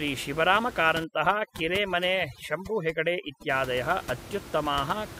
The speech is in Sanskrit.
शिवरामकारन्तः किरेमने शम्भु हेगडे इत्यादयः अत्युत्तमाः